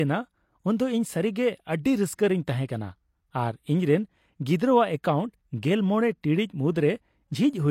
ᱞᱮᱱᱟ ᱩᱱᱫᱚ ᱤᱧ ᱥᱟᱹᱨᱤᱜᱮ ᱟᱹᱰᱤ ᱨᱟᱹᱥᱠᱟᱹ ᱨᱮᱧ ᱛᱟᱦᱮᱸᱠᱟᱱᱟ, ᱟᱨ ᱤᱧᱨᱮᱱ ᱜᱤᱫᱽᱨᱟᱣᱟᱜ ᱮᱠᱟᱣᱩᱱᱴ ᱑᱕ ᱴᱤᱲᱤᱡ ᱢᱩᱫᱽᱨᱮ ᱡᱷᱤᱡ ᱦᱩᱭ